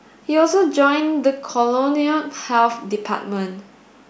he also joined the colonial health department